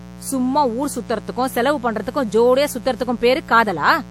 சும்மா ஊர் சுத்துறதுக்கும், செலவு பண்றதுக்கும் ஜோடியா சுத்துறதுக்கும் பேரு காதலா?